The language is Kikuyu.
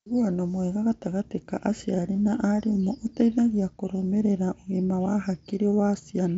Ũiguano mwega gatagatĩ ka aciari na arimũ ũteithagia kũrũmĩrĩra ũgima wa hakiri wa ciana